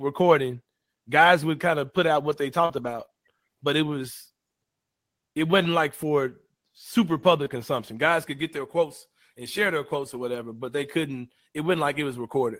recording. Guys would kind of put out what they talked about, but it was it wasn't like for super public consumption. Guys could get their quotes and share their quotes or whatever, but they couldn't, it wasn't like it was recorded.